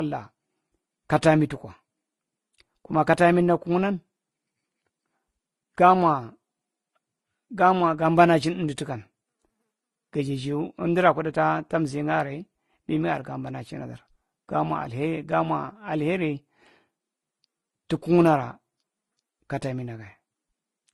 halla kataambi tukwa kuma ka taambi nag kugunan gaamwa gaamwa gamwa gaabanachin du tukan gujejewu emdura ta kuda tamzi ngu aray minni aray gaa- bana chindu ga mwa alheri tugunara katambi nagae